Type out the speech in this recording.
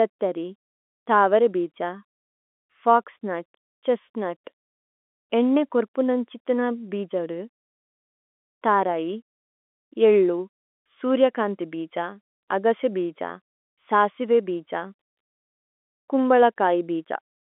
ബരസിലനടടടടടടടടടടടടടടടടടടടടടടടടടടടടടടടടടടടടടടടടടടടടടടടടടടടടടടടടടടടടടടടടടടട�